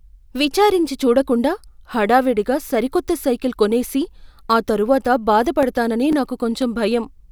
విచారించి చూడకుండా హడావిడిగా సరికొత్త సైకిల్ కొనేసి ఆ తరువాత బాధపడతానని నాకు కొంచెం భయం.